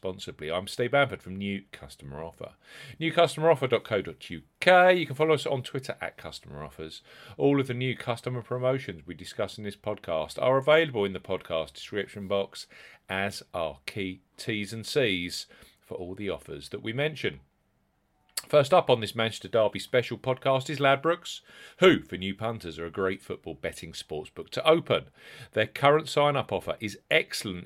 responsibly. I'm Steve Bamford from New Customer Offer. NewCustomeroffer.co.uk. You can follow us on Twitter at Customer Offers. All of the new customer promotions we discuss in this podcast are available in the podcast description box, as are key T's and C's for all the offers that we mention. First up on this Manchester Derby special podcast is Ladbrokes, who, for new punters, are a great football betting sportsbook to open. Their current sign up offer is excellent